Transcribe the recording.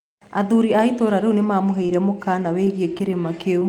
Athuri a itũũra rĩu nĩ maamũheire mũkaana wĩgiĩ kĩrĩma kĩu.